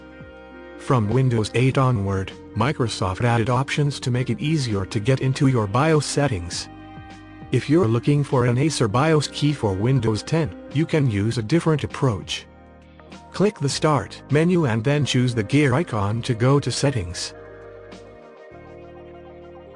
From Windows 8 onward, Microsoft added options to make it easier to get into your BIOS settings. If you're looking for an Acer BIOS key for Windows 10, you can use a different approach. Click the Start menu and then choose the gear icon to go to Settings.